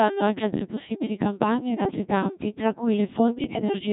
anche altre possibili campagne in altri campi tra cui le fonti di energie